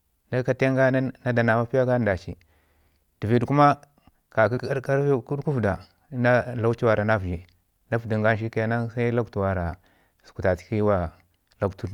na katəu ga nin na da na mafiya ga nin daaci. Dəvid kuma ka ki karpe gutguvəda lakwtu mi na vəji, na vəji ga nin shikkenan sai lakwtu mi səku tatki wa lakwtu